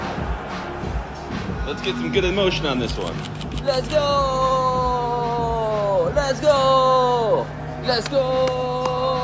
Let's get some good emotion on this one. Let's go! Let's go! Let's go!